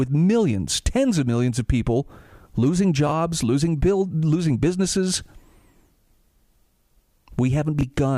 millions, tens of millions of people losing jobs, losing build, losing businesses. We haven't begun